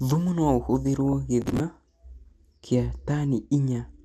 Thumu noũhũthĩrwona gĩthimi kia tani intya